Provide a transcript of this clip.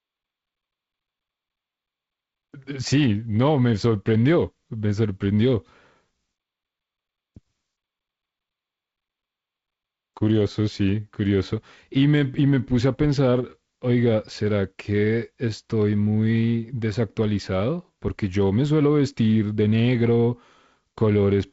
Eh, Sí, no, me sorprendió, me sorprendió. Curioso, sí, curioso. Y me, y me puse a pensar, oiga, ¿será que estoy muy desactualizado? Porque yo me suelo vestir de negro, colores